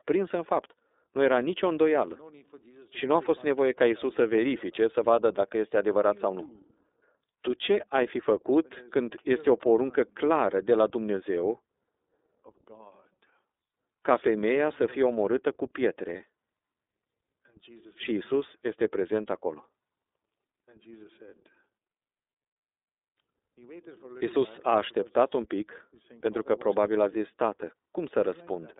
prinsă în fapt. Nu era nicio îndoială. Și nu a fost nevoie ca Isus să verifice, să vadă dacă este adevărat sau nu tu ce ai fi făcut când este o poruncă clară de la Dumnezeu ca femeia să fie omorâtă cu pietre și Isus este prezent acolo? Isus a așteptat un pic, pentru că probabil a zis, Tată, cum să răspund?